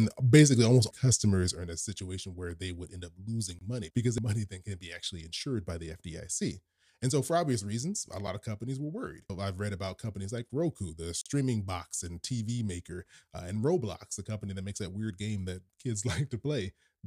basically almost customers are in a situation where they would end up losing money because they money than can be actually insured by the FDIC. And so, for obvious reasons, a lot of companies were worried. know, I've read about companies like Roku, the streaming box and TV maker, uh, and Roblox, the company that makes that weird game that kids like to play.